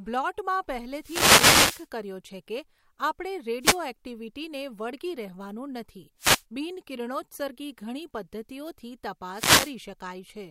બ્લોટમાં પહેલેથી જ ઉલ્લેખ કર્યો છે કે આપણે રેડિયોઍક્ટિવિટીને વળગી રહેવાનું નથી બિન કિરણોત્સર્ગી ઘણી પદ્ધતિઓથી તપાસ કરી શકાય છે.